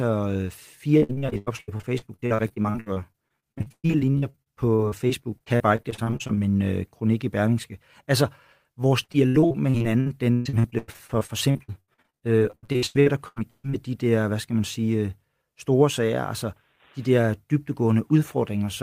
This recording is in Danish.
øh, fire linjer i et opslag på Facebook? Det er der rigtig mange, der gør. Men fire linjer på Facebook kan bare ikke det samme som en øh, kronik i Berlingske. Altså, vores dialog med hinanden, den er simpelthen blevet for forsimplet. Øh, og det er svært at komme igennem med de der, hvad skal man sige, øh, store sager, altså de der dybtegående udfordringer, som